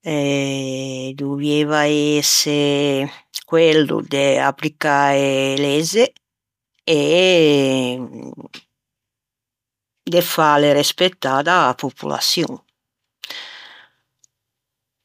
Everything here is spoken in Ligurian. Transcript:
Dovieiva ëse quello de applicâ e lezze e de fâle respettâ da-a popolaçion.